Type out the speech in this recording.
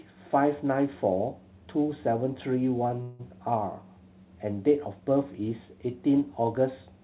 five nine four two seven three one R and date of birth is eighteen August